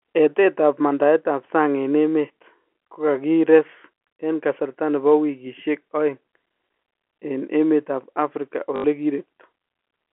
Eetetab mandaetab sang en emeet , kokakiress en kasarta nebo wikiisyeek aeng en emeetab Afrika ole kirektaa